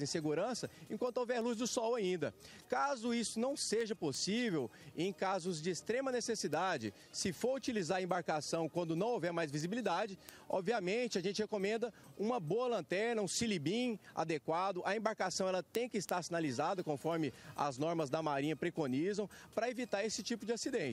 em segurança enquanto houver luz do sol ainda. Caso isso não seja possível, em casos de extrema necessidade, se for utilizar a embarcação quando não houver mais visibilidade, obviamente a gente recomenda uma boa lanterna, um silibim adequado. A embarcação ela tem que estar sinalizada conforme as normas da Marinha preconizam para evitar esse tipo de acidente.